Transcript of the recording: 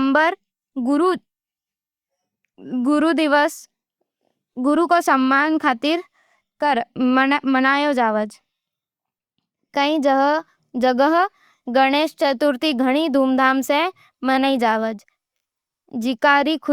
सितंबर गुरुजनां रो सम्मान करज। कई जगह गणेश चतुर्थी घणी धूमधाम सै मनावै, जिकरो